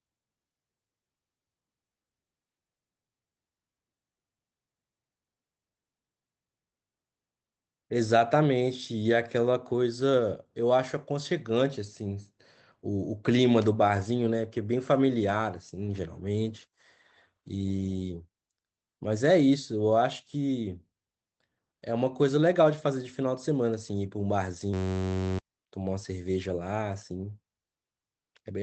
Exatamente, e aquela coisa, eu acho aconchegante, assim, o, o clima do barzinho, né? Porque é bem familiar, assim, geralmente. E... Mas é isso, eu acho que é uma coisa legal de fazer de final de semana, assim, ir para um barzinho, tomar uma cerveja lá, assim, é bem